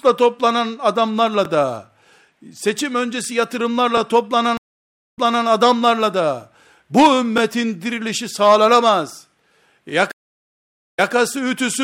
toplanan adamlarla da seçim öncesi yatırımlarla toplanan adamlarla da bu ümmetin dirilişi sağlanamaz. Yakası ütüsüz,